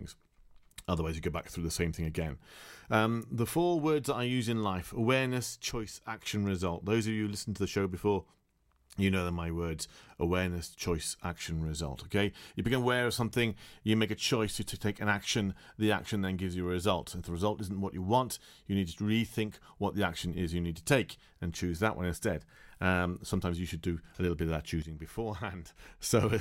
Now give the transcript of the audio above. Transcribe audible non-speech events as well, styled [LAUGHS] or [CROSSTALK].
things. Otherwise, you go back through the same thing again. Um, the four words that I use in life awareness, choice, action, result. Those of you who listened to the show before, you know them, my words awareness, choice, action, result. Okay, you become aware of something, you make a choice to take an action, the action then gives you a result. If the result isn't what you want, you need to rethink what the action is you need to take and choose that one instead. Um, sometimes you should do a little bit of that choosing beforehand. [LAUGHS] So